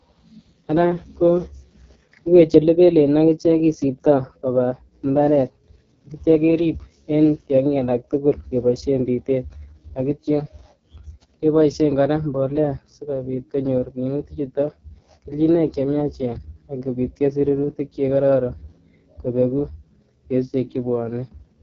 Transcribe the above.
Ake ko ingwek che lepelen akiche kisiptoi kobaa imbaaret nityo kerip eng tiongik alak tugul eng pitet ainityo kepoishen kora mbolea sikopit konyor minutik chuto kelchinoik chemiachen akopit kesich rurutik che kararan kopeku betusiek che pwanei.